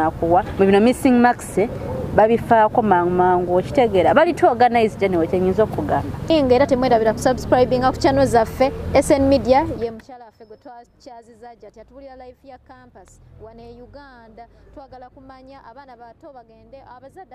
nakuwa mu bino missing max eh? babifaako mangu mangu okitegeera balito organize janiwe kyenyinza okugamba nga era temwerabira ku subscribinga ku channel zaffe sn media ye mukyala waffe gwe twakyazizza jja tyatubulira life ya campas wano e uganda twagala kumanya abaana bato bagende abazadde